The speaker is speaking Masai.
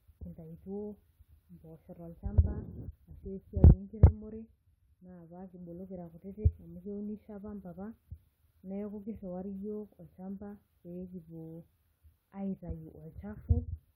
kintayutuo impoosho tolchamba ashu esiai enkiremore, na ore apa kibulu kutitik amu keunisho apa mpapa, neeku kirriwari yiok olchamba pekipuo aitayu olchafu,